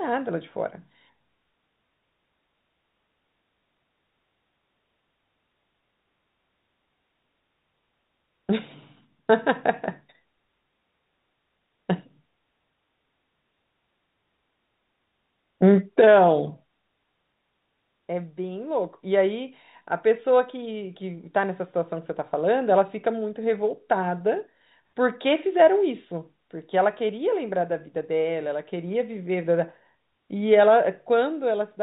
nada lá de fora. Então, é bem louco. E aí, a pessoa que, que tá nessa situação que você tá falando, ela fica muito revoltada porque fizeram isso. Porque ela queria lembrar da vida dela, ela queria viver. da- da- E ela, quando ela se dá